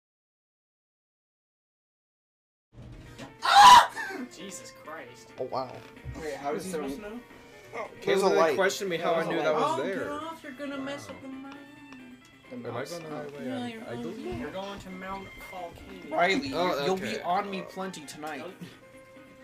Ah! Jesus Christ. Oh, wow. Wait, how does he know? Oh, Caleb a light. questioned me how I knew that was there. Oh, off. You're gonna wow. mess up the mountain. Am I going the high way? No, you're, I, I don't you're going to Mount Volcano. Riley, oh, okay. you'll be on me plenty tonight.